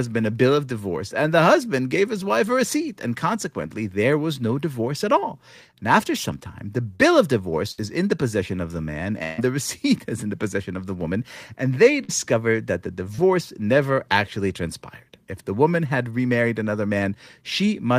husband a bill of divorce, and the husband gave his wife a receipt, and consequently, there was no divorce at all. And after some time, the bill of divorce is in the possession of the man, and the receipt is in the possession of the woman, and they discover that the divorce never actually transpired. If the woman had remarried another man, she